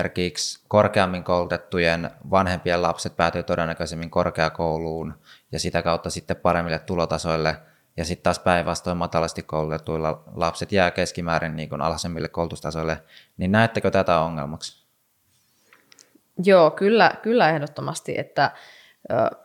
esimerkiksi korkeammin koulutettujen vanhempien lapset päätyy todennäköisemmin korkeakouluun ja sitä kautta sitten paremmille tulotasoille. Ja sitten taas päinvastoin matalasti koulutetuilla lapset jää keskimäärin niin kuin alhaisemmille koulutustasoille. Niin näettekö tätä ongelmaksi? Joo, kyllä, kyllä ehdottomasti, että ö,